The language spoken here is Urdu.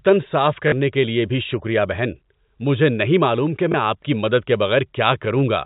برتن صاف کرنے کے لیے بھی شکریہ، بہن۔ مجھے نہیں معلوم کہ میں آپ کی مدد کے بغیر کیا کروں گا۔